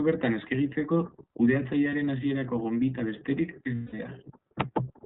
bertan eskegitzeko kudeatzailearen hasierako gonbita besterik ez behar.